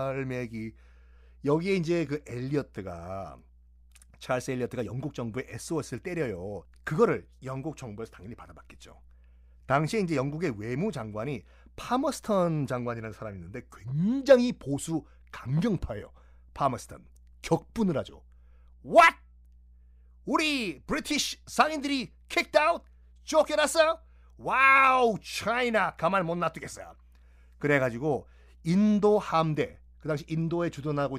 갈매기 여기에 이제 그 엘리어트가 찰스 엘리어트가 영국 정부의 SOS를 때려요 그거를 영국 정부에서 당연히 받아봤겠죠 당시에 이제 영국의 외무장관이 파머스턴 장관이라는 사람이 있는데 굉장히 보수 강경파예요 파머스턴 격분을 하죠. What? 우리 브리티시 상인들이 kicked out? 쫓겨났어? 와우, 차이나 가만 못 놔두겠어요. 그래가지고 인도 함대, 그 당시 인도에 주둔하고